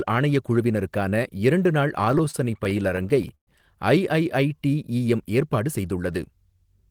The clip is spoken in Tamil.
ஆணையக் குழுவினருக்கான இரண்டு நாள் ஆலோசனைப் பயிலரங்கை ஐஐஐடிஈஎம் ஏற்பாடு செய்துள்ளது